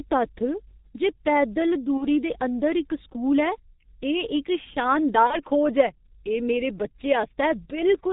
तत्थ जे पैदल दूरी दे अंदर इक स्कूल ऐ, एह् इक शानदार खोज ऐ। एह् मेरे बच्चे आस्तै बिलकुल